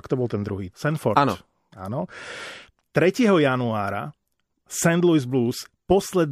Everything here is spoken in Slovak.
kto bol ten druhý? Sanford. Áno. Áno. 3. januára St. Louis Blues posledný